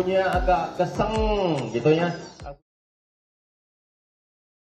agak keseng, gitu ya abunya keseng rata itu sebenarnya kalau abunya